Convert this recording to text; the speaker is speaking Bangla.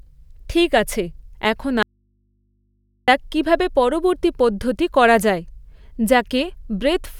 ঠিক আছে, এখন যাক কীভাবে পরবর্তী পদ্ধতি করা যায়, যাকে ব্রেথ